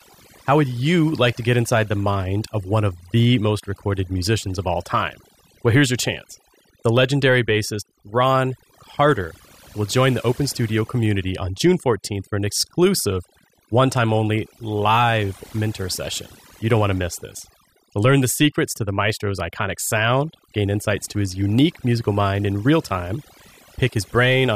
How would you like to get inside the mind of one of the most recorded musicians of all time? Well, here's your chance. The legendary bassist Ron Carter will join the open studio community on June 14th for an exclusive, one time only live mentor session. You don't want to miss this. To learn the secrets to the maestro's iconic sound, gain insights to his unique musical mind in real time, pick his brain on